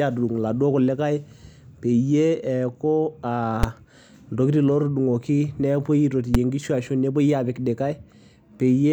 atudung' laduo kulikai peyie eaku iltokiting' otudung'oki pee epuoi aitotiye inkishu ashu pee epuoi apik likai, peyie